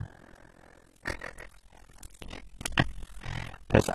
Pause.